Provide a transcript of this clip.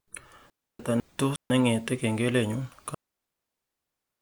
Tos ata nengete kengelenyu